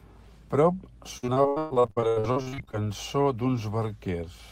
Prop sonava la peresosa cançó d'uns barquers.